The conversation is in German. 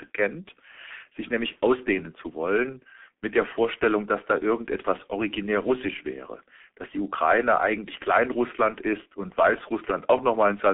kennt, sich nämlich ausdehnen zu wollen, mit der Vorstellung, dass da irgendetwas originär russisch wäre, dass die Ukraine eigentlich Kleinrussland ist und Weißrussland auch nochmal ein